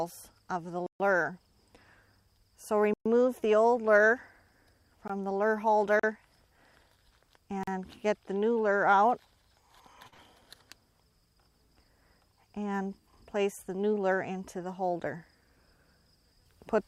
of the lure. So remove the old lure from the lure holder and get the new lure out and place the new lure into the holder. Put